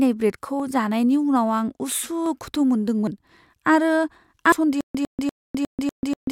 ब्रेडखौ जानायनि उनाव आं उसुखुथु मोन्दोंमोन आरो सनदेह' आंङो